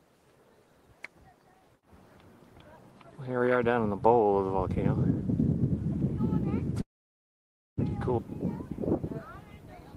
Well, here we are down in the bowl of the volcano. Pretty cool.